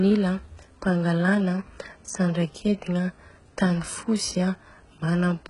an, mpangalana an, sandraketigna an, tanifotsy an, manampontsy.